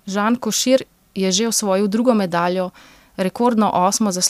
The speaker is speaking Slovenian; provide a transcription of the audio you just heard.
Žan Košir je že osvojil drugo medaljo, rekordno osmo za